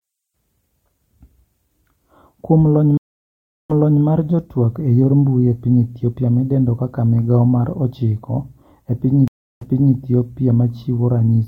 Kuom lony mar jotwak eyor mbui e piny Ethiopia midendo kaka Migao mar ochiko epiny Ethiopia machiwo ranyisi